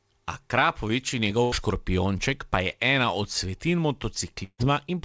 Akrapovič in njegov škorpijonček pa je ena od svetinj motociklizma in